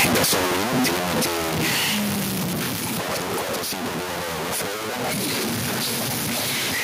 cassoulin, ti ghe metti quattro ò çinque die de ægua freida,